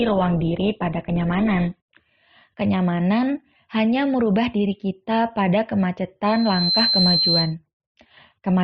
ruang diri pada kenyamanan. Kenyamanan hanya merubah diri kita pada kemacetan langkah kemajuan.